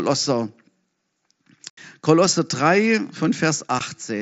Kolosser. Kolosser 3 von Vers 18